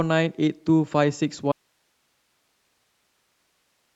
nine eight two five six one